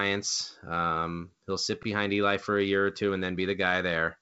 Giants. Um, he'll sit behind Eli for a year or two and then be the guy there.